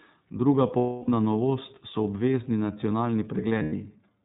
Druga pomembna novost so obvezni nacionalni pregledi.